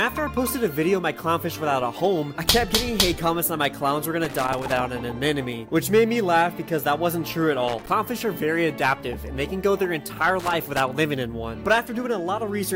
after I posted a video of my clownfish without a home, I kept kept getting hate comments that my clowns were gonna die without an anemone, which made me laugh because that wasn't true at all. Clownfish are very adaptive, and they can go their entire life without living in one. But after doing a lot of research,